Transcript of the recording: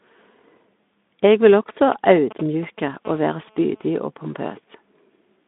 Eg vil også audmjuke og vere spydig og pompøs.